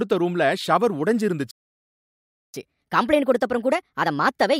கொடுத்த ரூம்ல ஷவர் உடைஞ்சு இருந்துச்சு, கம்ப்ளைன்ட் கொடுத்தப்பறம் கூட அத மாத்தவே